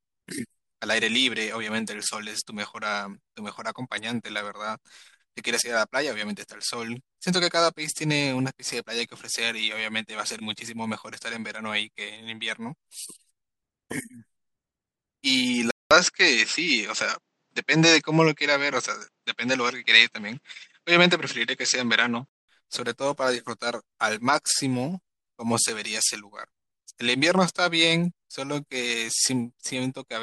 al aire libre, obviamente el sol es tu mejor, a- tu mejor acompañante, la verdad. Si quieres ir a la playa, obviamente está el sol. Siento que cada país tiene una especie de playa que ofrecer y obviamente va a ser muchísimo mejor estar en verano ahí que en invierno. Y la verdad es que sí, o sea, depende de cómo lo quiera ver, o sea, depende del lugar que quiera ir también. Obviamente preferiré que sea en verano, sobre todo para disfrutar al máximo cómo se vería ese lugar. El invierno está bien, solo que sim- siento que a